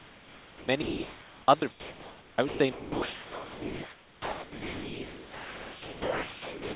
many other people, I would say